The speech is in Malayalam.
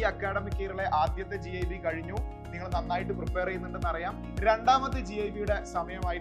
അക്കാഡമിക് ഇയറിലെ ആദ്യത്തെ ജി ഐ ബി കഴിഞ്ഞു നിങ്ങൾ നന്നായിട്ട് പ്രിപ്പയർ ചെയ്യുന്നുണ്ടെന്ന് അറിയാം രണ്ടാമത്തെ ജി ഐ ബിയുടെ സമയമായിട്ടുണ്ട്